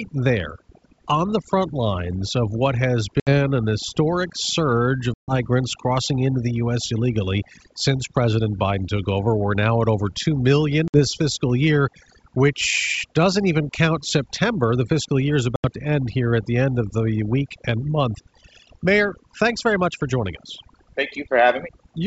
there on the front lines of what has been an historic surge of migrants crossing into the U.S. illegally since President Biden took over. We're now at over 2 million this fiscal year, which doesn't even count September. The fiscal year is about to end here at the end of the week and month. Mayor, thanks very much for joining us. Thank you for having me